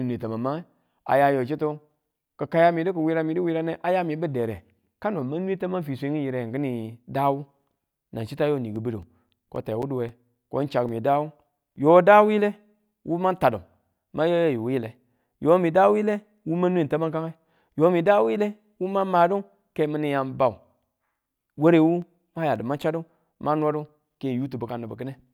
nwe tamang mange aya yo chuttu, ki̱ kayamidu ki̱ wuramidu wurani aya mi bu der, kamo ma nwe tamang kini daa wu nang chitta wo ni kibudu ko tewuduwe ko chak mi daa yo daa wile wu mwan tadu ma ya yayu wile yo mi daa wile wu man nweng tamankange, yo mi daa wile ke mini yang bau, warewu mayau mang chadu man nodu keng yutubukang, nibu kine